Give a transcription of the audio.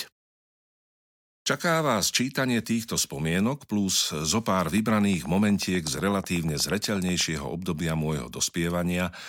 Čaká vás čítanie týchto spomienok plus zo pár vybraných momentiek z relatívne zreteľnejšieho obdobia môjho dospievania